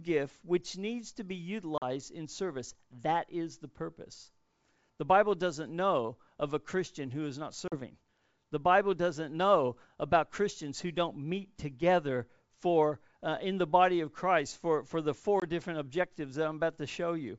gift which needs to be utilized in service. That is the purpose. The Bible doesn't know of a Christian who is not serving. The Bible doesn't know about Christians who don't meet together for uh, in the body of Christ for, for the four different objectives that I'm about to show you.